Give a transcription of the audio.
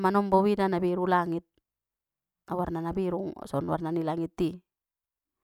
manombo uida na biru langit warna na biru songon warna ni langit i.